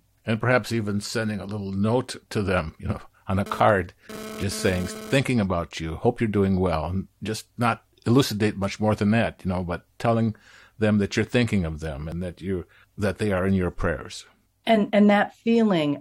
and perhaps even sending a little note to them, you know, on a card, just saying, thinking about you, hope you're doing well, and just not elucidate much more than that, you know, but telling them that you're thinking of them and that you that they are in your prayers. And and that feeling